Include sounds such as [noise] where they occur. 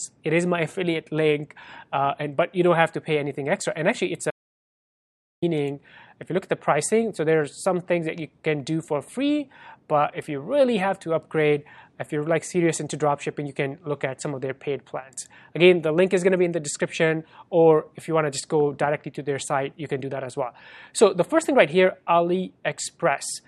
It is my [laughs] affiliate link, uh, and but you don't have to pay anything extra. And actually, it's a meaning if you look at the pricing, so there are some things that you can do for free, but if you really have to upgrade, if you're like serious into dropshipping, you can look at some of their paid plans. Again, the link is gonna be in the description, or if you wanna just go directly to their site, you can do that as well. So the first thing right here, AliExpress.